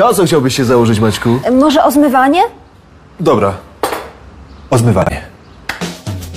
To, co chciałbyś się założyć, Maćku? E, może o zmywanie? Dobra. O zmywanie.